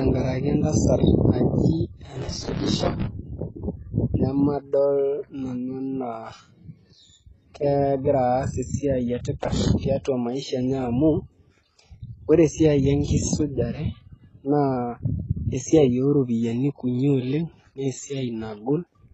tenkaraki entasat naji enaisujisho, nemadol nanu enaa kegira aas esiai etipat tiatua maisha enye amu, ore esiai enkisujare, naa esiai oropiyiani kunyi oleng, nesiai nagol,